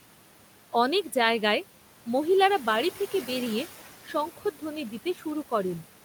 অনেক জায়গায় মহিলারা বাড়ি থেকে বেরিয়ে, শঙ্খধ্বনি দিতে শুরু করেন